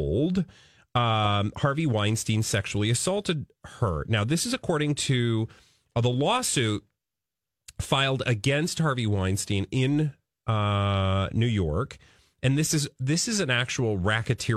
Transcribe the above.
old, um, Harvey Weinstein sexually assaulted her. Now, this is according to uh, the lawsuit filed against Harvey Weinstein in uh, New York. And this is this is an actual racketeering